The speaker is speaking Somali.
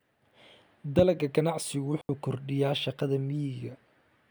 Dalagga ganacsigu wuxuu kordhiyaa shaqada miyiga.